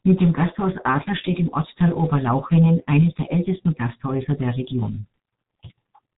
Mit dem Gasthaus Adler steht im Ortsteil Oberlauchringen eines der ältesten Gasthäuser der Region.